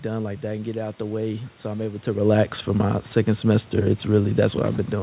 done like that and get out the way so I'm able to relax for my second semester. It's really that's what I've been doing.